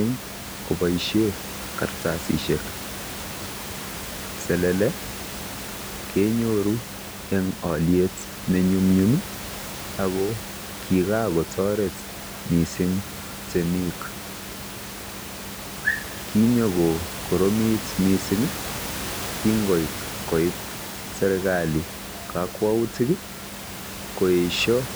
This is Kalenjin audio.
koboishe kartasishek. Selele kenyoru eng alyet nenyumnyum ako kikakotoret mising temik. Kinyokokoromit mising kinkoit koip serikali kakwautik koesho